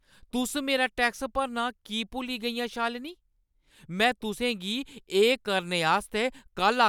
तुस मेरा टैक्स भरना की भुल्ली गेइयां, शालिनी? में तुसें गी एह् करने आस्तै कल्ल